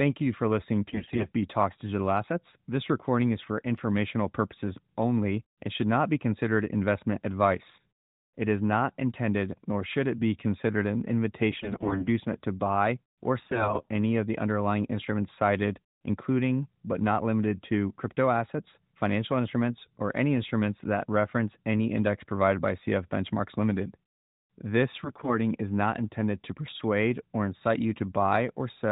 Thank you for listening to CFB Talks Digital Assets. This recording is for informational purposes only and should not be considered investment advice. It is not intended, nor should it be considered an invitation or inducement to buy or sell any of the underlying instruments cited, including but not limited to crypto assets, financial instruments, or any instruments that reference any index provided by CF Benchmarks Limited. This recording is not intended to persuade or incite you to buy or sell